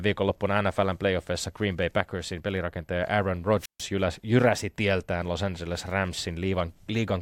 viikonloppuna NFLn playoffissa Green Bay Packersin pelirakentaja Aaron Rodgers jyräsi tieltään Los Angeles Ramsin liivan, liigan